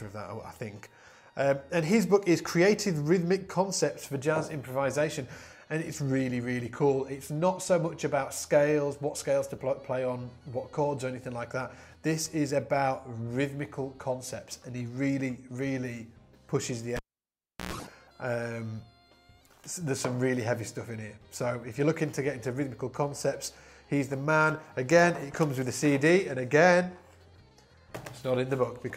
of that, I think. Um, and his book is Creative Rhythmic Concepts for Jazz Improvisation and it's really, really cool. It's not so much about scales, what scales to play on, what chords or anything like that. This is about rhythmical concepts and he really, really pushes the Um, there's some really heavy stuff in here. So if you're looking to get into rhythmical concepts, he's the man. Again, it comes with a CD and again, it's not in the book because